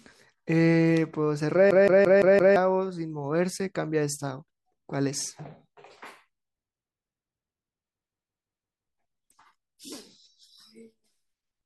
Eh, puedo ser rey, esclavo, sin moverse, cambia de estado. ¿Cuál es?